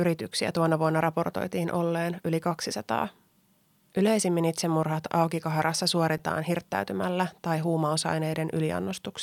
tuona vuonna raportoitiin olleen yli 200. Yleisimmin itsemurhat aukikoharassa suoritetaan hirttäytymällä tai huumausaineiden yliannostuksella.